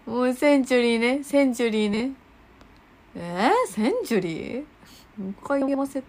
もうセンチュリーね、センチュリーね。えー、センチュリーもう一回読ませ